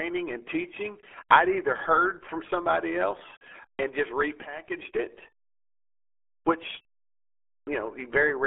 training and teaching, I'd either heard from somebody else and just repackaged it, which you know, you very